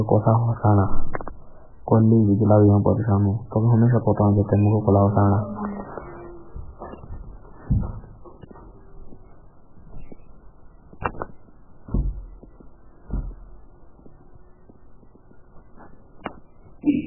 मुके कसा हसाना।